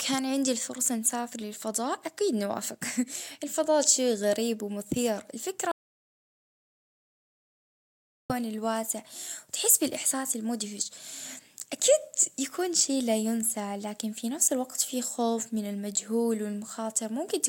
نحب نسافر للفضاء على خاطر فكرة مشاهدة الأرض من بعيد وتجربة حاجة رائعة وتجربة